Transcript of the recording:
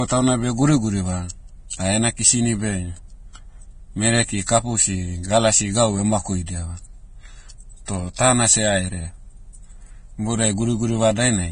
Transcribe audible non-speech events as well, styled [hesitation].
tauna beh [hesitation] guriguriva, ah ena kisini beh, mereki kapusi galasi gau [hesitation] makoidiava. Toh ta na seha erea. Iboudiai guriguriva dainai